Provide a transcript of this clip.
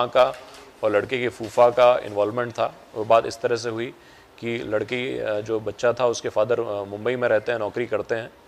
माँ का और लड़के के फूफा का इन्वॉल्वमेंट था वो बात इस तरह से हुई कि लड़की जो बच्चा था उसके फादर मुंबई में रहते हैं नौकरी करते हैं